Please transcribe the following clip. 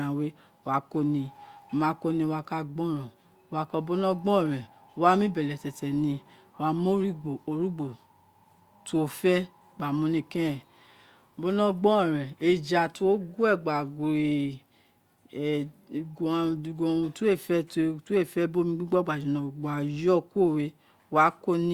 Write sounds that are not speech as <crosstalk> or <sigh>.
eran wē wa ko ni, wako ni owa ka gbọ ron irati o gba gbo rọn ren wa mi beletiebe ni wo wa mie orugbo ti uwo fẹ gba mu ni kẹrẹn bi oṇọ gboron ren ejati wo gue gba gbi <unintelligible> ti wēe fe gba omi gbi gbo gba yō ō kuro we ̄ wa ko